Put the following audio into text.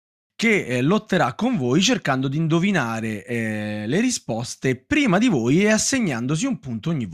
che eh, lotterà con voi cercando di indovinare eh, le risposte prima di voi e assegnandosi un punto ogni